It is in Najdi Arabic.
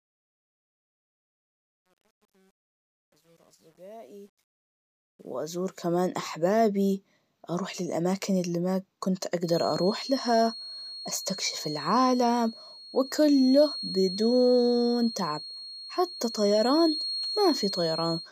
أكيد يعني, عشان أزور أهلي, وازور أصدقائي, وازور كمان أحبابي, واروح للأماكن اللي ما كنت أروح لها, أستكشف العالم, وكله بدون تعب, حتى طيران, كما في طيران,